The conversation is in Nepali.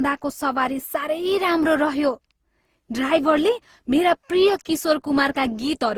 सवारी साह्रै राम्रो रह्यो। ड्राइभरले मेरा प्रिय किशोर कुमारका गीतहरू